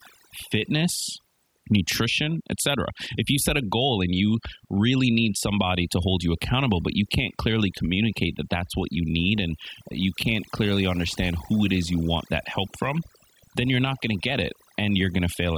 fitness, nutrition, etc. If you set a goal and you really need somebody to hold you accountable, but you can't clearly communicate that that's what you need and you can't clearly understand who it is you want that help from, then you're not going to get it and you're going to fail